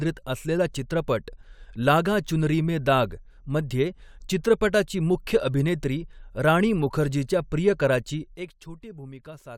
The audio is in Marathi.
केंद्रित असलेला चित्रपट 'लागा चुनरी में दाग' मध्ये चित्रपटाची मुख्य अभिनेत्री राणी मुखर्जीच्या प्रियकराची एक छोटी भूमिका